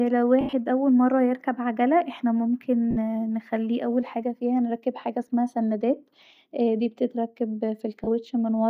لو واحد اول مره يركب عجله وممكن نخليها أو حاجه فيها نركب سندات دي بتتركب في الكواتش من